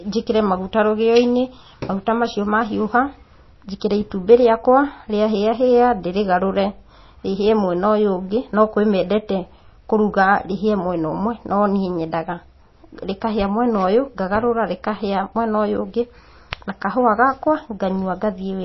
njĩkĩre maguta rũgĩyo-inĩ, maguta mau mahiũha, njĩkĩre itumbĩ rĩakwa rũgĩyo-inĩ, rĩahĩyahĩya ndĩrĩgarũre, rĩhĩe mwena ũyũ ũngĩ, no kwĩmendete kũruga rĩhĩe mwena ũmwe, no niĩ nyendaga rĩkahĩa mwena ũyũ, ngagarũra rĩkahĩa mwena ũyũ ũngĩ, na kahũwa gakwa, nganyua ngathiĩ